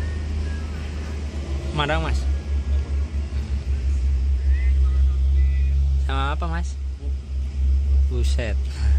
Marang mas sama apa mas buset